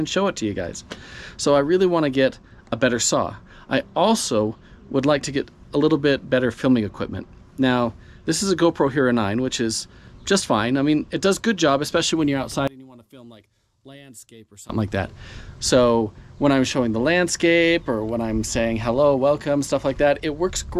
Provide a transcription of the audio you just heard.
and show it to you guys. So I really wanna get a better saw. I also would like to get a little bit better filming equipment. Now, this is a GoPro Hero 9, which is just fine. I mean, it does good job, especially when you're outside and you wanna film like landscape or something like that. So when I'm showing the landscape or when I'm saying hello, welcome, stuff like that, it works